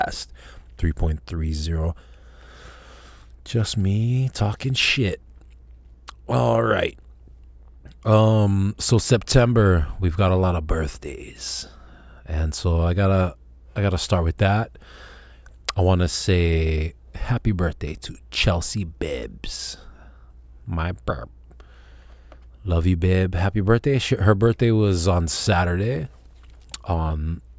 3.30. Just me talking shit. All right. Um, so September, we've got a lot of birthdays. And so I gotta I gotta start with that. I wanna say happy birthday to Chelsea Bibbs. My burp. Love you, Bib. Happy birthday. She, her birthday was on Saturday, on